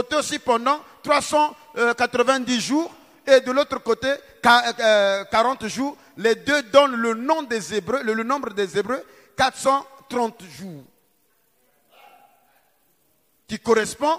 aussi pendant 390 euh, jours et de l'autre côté 40 euh, jours. Les deux donnent le nom des Hébreux, le nombre des Hébreux, 430 jours, qui correspond